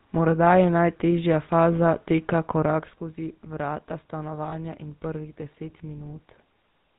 Morda je najtežja faza teka korak skozi vrata stanovanja in prvih deset minut.